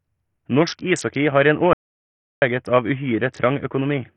Norsk ishockey har i en preget av uhyre trang økonomi.